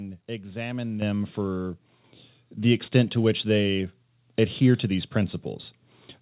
examine them for the extent to which they adhere to these principles.